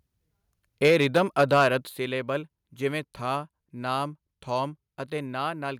ਇਹ ਰਿਦਮ ਅਧਾਰਤ ਸਿਲੇਬਲ ਜਿਵੇਂ ਥਾ, ਨਾਮ, ਥੌਮ ਅਤੇ ਨਾ ਨਾਲ